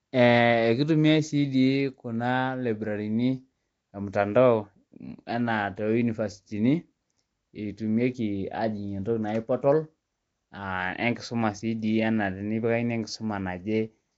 kitumiai si kuna laibrari ormutandao anaa tounifasitini etumieki aningie entoki naji portal ashu tenikipikakini enkisuma